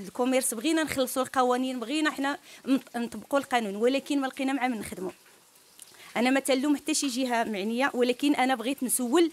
الكوميرس بغينا نخلصوا القوانين بغينا حنا نطبقوا القانون ولكن ما لقينا مع من نخدموا انا ما تلوم حتى شي جهه معنيه ولكن انا بغيت نسول